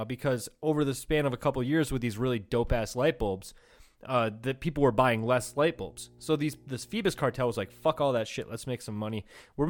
because over the span of a couple of years with these really dope ass light bulbs, uh, that people were buying less light bulbs. So these this Phoebus cartel was like, "Fuck all that shit. Let's make some money. We're